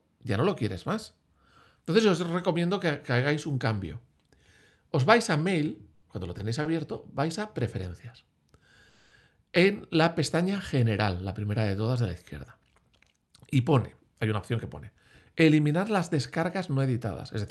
ya no lo quieres más. Entonces os recomiendo que hagáis un cambio. Os vais a Mail, cuando lo tenéis abierto, vais a Preferencias. En la pestaña General, la primera de todas de la izquierda. Y pone, hay una opción que pone, eliminar las descargas no editadas, es